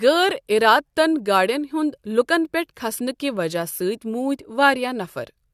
غٲر اِرادتن گاڑٮ۪ن ہُنٛد لوٗکن پٮ۪ٹھ كھسنہٕ کہِ وجہ سۭتۍ موٗد واریاہ نَفر۔